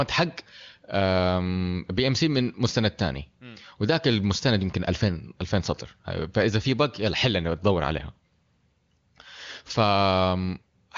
حق بي ام سي من مستند ثاني وذاك المستند يمكن 2000 2000 سطر فاذا في بق يلا حل انه تدور عليها ف